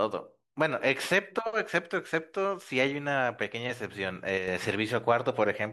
Todo. Bueno, excepto, excepto, excepto, si hay una pequeña excepción. Eh, servicio a cuarto, por ejemplo,